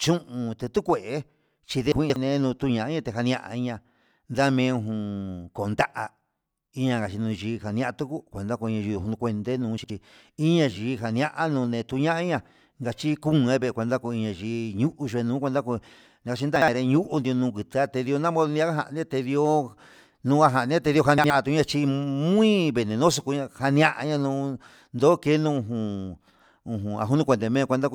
yuun tukué chinde kuine nutuñania tikandia ndame ujun konda inga yuu yi'í ndaniatu kuina konduyuu nokuende nuchí inia nii jaña'a nune tuñaña ndachi nuu nueve kundejá, njuña yii ñuu yenu cuenta kué ñachinda ndeñunrió nuketa tedio namonnguiá ján ndetedió nujani, netenio janra iin m. uy venenoso kuña'a jania nuu ndokeno jun, ujun ngatunemento